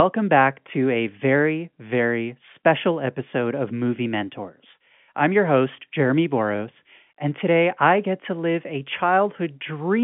welcome back to a very, very special episode of Movie Mentors. I'm your host, Jeremy Boros, and today I get to live a childhood dream,